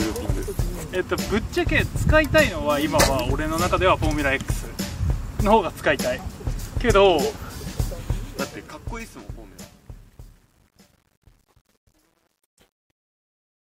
ルーピングえっとぶっちゃけ使いたいのは今は俺の中ではフォーミュラ X の方が使いたいけどだってかっこいいっすもんフォーミュラ性能も